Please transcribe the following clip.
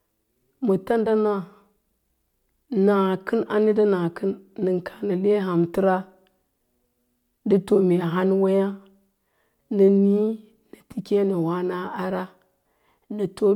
ma tanɗa na, nakən a ɗanda nakən nən káá nə le hamtəra ndə too me hauwééyá nə níí nə ti kéénowáno a ara, nə tii